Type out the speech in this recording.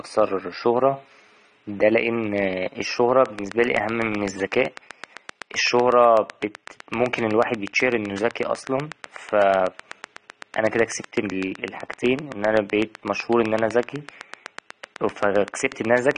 الأكثر شهرة، ده لأن الشهرة بالنسبالي أهم من الذكاء الشهرة ممكن الواحد يتشهر إنه ذكي أصلا فا كده أنا كسبت الحاجتين إن أنا بقيت مشهور إن أنا ذكي فا كسبت إن أنا ذكي